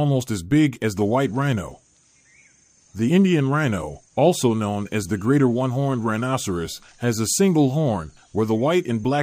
almost as big as the white rhino. The Indian rhino, also known as the greater one-horned rhinoceros, has a single horn, where the white and black